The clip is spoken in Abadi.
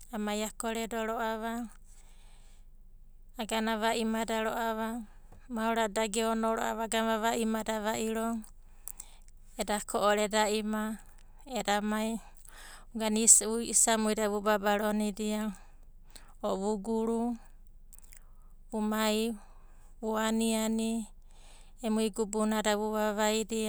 amai akoredo ro'ava, aga ava imada ro'ava, maorada da geonoro'ava, vagana vava imada va'iro, eda ko'ore, eda ima, eda mai, vugana isamuida vubabaro o vuguru, vumai vuaniani, emui gubunada vuvavaidia,